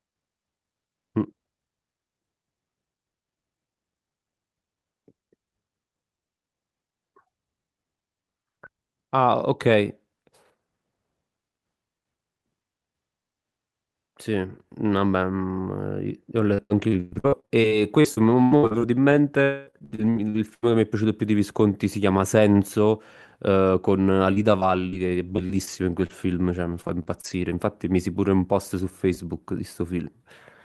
mm, Ah, ok, Sì, vabbè, mm, io ho letto anche il libro e questo mo- mo mi è venuto in mente il, il film che mi è piaciuto più di Visconti si chiama Senso eh, con Alida Valli che è bellissimo in quel film, cioè mi fa impazzire. Infatti misi pure un post su Facebook di sto film.